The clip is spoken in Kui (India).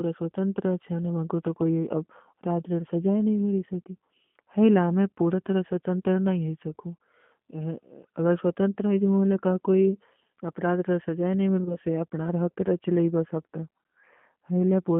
ପୂର୍ଣ ସ୍ଵତଂତ୍ର ରହୀ ଜୀଵା। ମଗୋଂ ତୋ କୋଈ ଅପରାଦ ରହ ସଜାଯ ନହୀଂ ମିଡୀ ସକୀ। ହଲା ହମେଂ ପୂର୍ଣ ତା ସ୍ଵତଂତ୍ର ନହୀଂ ରହୀ ସକୁଛ। ଅଗର ସ୍ଵତଂତ୍ର ରହୀ ଜୀଵା ଲେକା କୋଈ ଅପରାଦ ରହ ସଜାଯ ନହୀଂ ମିଡୀ ସକୀ। ଅପନା ରହକ ରହ ଚଲେଗୀ ବସ ଅବ ତା। ଅଗର ସ୍ଵତଂତ୍ର ରହୀ ଜୀଵା ଲେକା କୋଈ